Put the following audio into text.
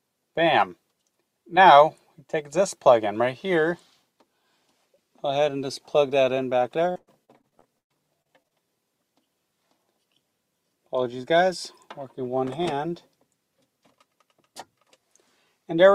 bam. Now, take this plug in right here, go ahead and just plug that in back there. Apologies guys, working one hand. And there